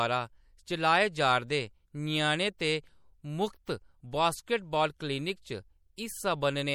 द्वारा चलाए जा’रदे ञ्याणें दे मुख्त बास्केटबॉल क्लिनिक च हिस्सा बनने